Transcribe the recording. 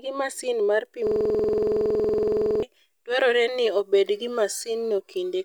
nigi masin mar pimo dwarore ni obed gi masinno kinde